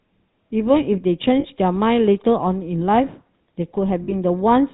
even if they change their mind later on in life they could have been the ones